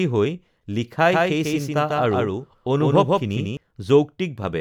হৈ লিখাই সেই চিন্তা আৰু অনুভৱখিনি যৌক্তিকভাৱে